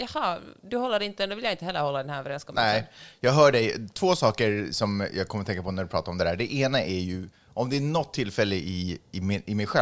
jaha, du håller inte, då vill jag inte heller hålla den här överenskommelsen. Nej, jag hör dig. Två saker som jag kommer att tänka på när du pratar om det där. Det ena är ju, om det är något tillfälle i, i, min, i mig själv